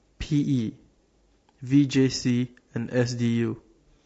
P E V J C and S D U